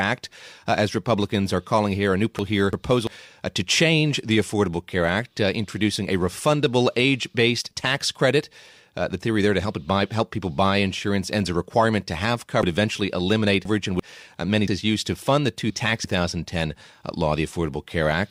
Act, uh, as Republicans are calling here a new proposal here uh, to change the Affordable Care Act, introducing a refundable age-based tax credit uh, the theory there to help buy, help people buy insurance ends a requirement to have coverage and would eventually eliminate uh, many taxes used to fund the 2010 uh, law, the Affordable Care Act.